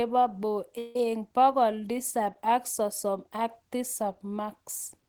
chepo Boeng 737 Max